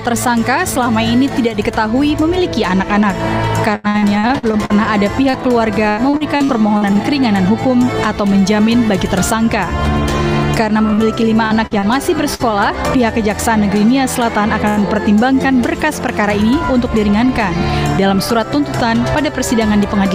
tersangka selama ini tidak diketahui memiliki anak-anak. Karenanya, belum pernah ada pihak keluarga memberikan permohonan keringanan hukum atau menjamin bagi tersangka. Karena memiliki lima anak yang masih bersekolah, pihak Kejaksaan Negeri Nia Selatan akan mempertimbangkan berkas perkara ini untuk diringankan dalam surat tuntutan pada persidangan di Pengadilan